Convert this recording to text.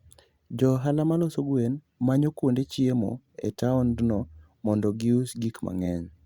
Jo ohala ma loso gwen manyo kuonde chiemo e taondno mondo gius gik mang'eny.